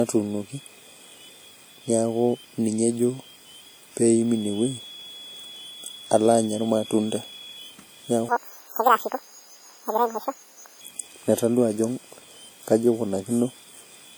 natuunoki. neeku ninye ejo pee etum ine wueji, alo Anya irmatunda. neeku kegira aripu, egira aingorisho. pee etalu ajo kajo ikunakino